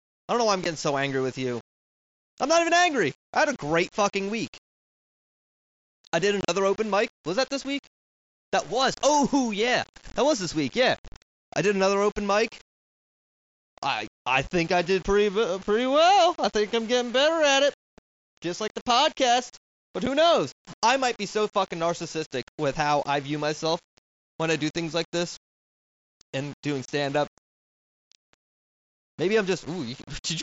I don't know why I'm getting so angry with you. I'm not even angry. I had a great fucking week. I did another open mic. Was that this week? That was. Oh yeah, that was this week. Yeah, I did another open mic. I I think I did pretty uh, pretty well. I think I'm getting better at it, just like the podcast. But who knows? I might be so fucking narcissistic with how I view myself when I do things like this and doing stand up. Maybe I'm just ooh. You, did you